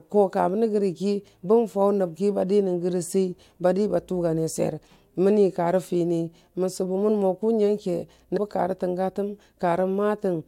ko ka mənə gəri ki bən fara nəb ki ba dinəngəra səi ba diba tʊgane swer, məni karə fini mən sʊgʊmən mo ka nyənke nəbə kurə təngatəang, karə matəng,